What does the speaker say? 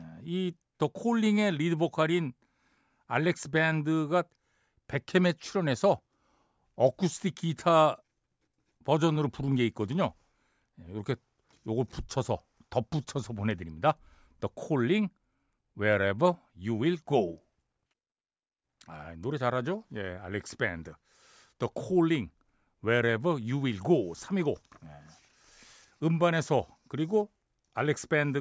이더 콜링의 리드 보컬인 알렉스 밴드가 백햄에 출연해서 어쿠스틱 기타 버전으로 부른 게 있거든요. 이렇게 예, 요걸 붙여서 덧붙여서 보내드립니다. The Calling Wherever You Will Go. 아, 노래 잘하죠? 예, 알렉스 밴드. The Calling Wherever You Will Go 3위고 예. 음반에서 그리고 알렉스 밴드가